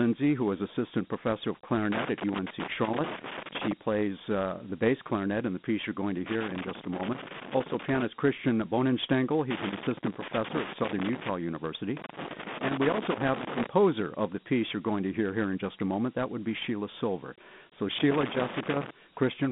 Lindsey, who is Assistant Professor of Clarinet at UNC Charlotte, she plays uh, the bass clarinet in the piece you're going to hear in just a moment. Also, pianist Christian Bohnenstengel, he's an assistant professor at Southern Utah University. And we also have the composer of the piece you're going to hear here in just a moment. That would be Sheila Silver. So, Sheila, Jessica, Christian,